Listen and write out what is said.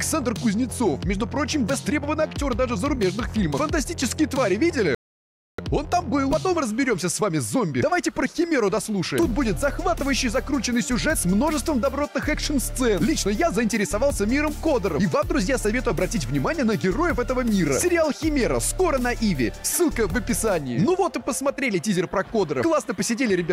Александр Кузнецов. Между прочим, востребованный актер даже в зарубежных фильмах. Фантастические твари видели? Он там был. Потом разберемся с вами зомби. Давайте про Химеру дослушаем. Тут будет захватывающий закрученный сюжет с множеством добротных экшн-сцен. Лично я заинтересовался миром Кодоров. И вам, друзья, советую обратить внимание на героев этого мира. Сериал Химера скоро на Иви. Ссылка в описании. Ну вот и посмотрели тизер про Кодоров. Классно посидели, ребят.